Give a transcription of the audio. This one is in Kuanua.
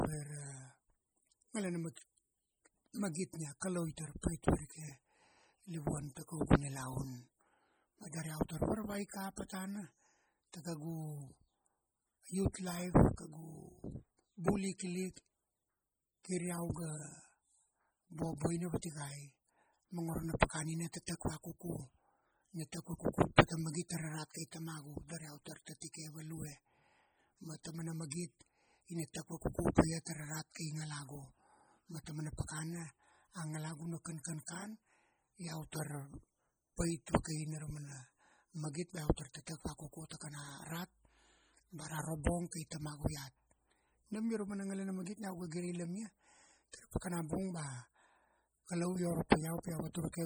ure ra nagalan magit nin a Kalau itar pait varike livuan ta kaugu nilaun. Ma dari iau tar varvai kapa tana, ta kagu youth life, ta kagu bul ikilik, kir iau ga, boboina vatikai. Mongoro na pakana ina tatak vakuku. Na tak vakuku pa ta magit tara rat kai tamagu, dari iau tar tatike value. Ma tamana magit, ina tak vakuku paia tara rat kai ngalagu. Ma taumana pakana, a ngalagu na kankankan, iau tar, pait vakaina ra mana magit bea iau tar tatak vakuku ta kana rat, ba ra robong kai tamagu iat. Nam ia ra mana ngalana magit ni iau ga gireilam ia, tara pakana bung ba, Kalau i oro pa iau pi iau vatur vake